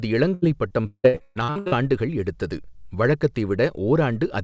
இளங்கலை பட்டம் பெற நான்கு ஆண்டுகள் எடுத்தது, வழக்கத்தை விட ஓராண்டு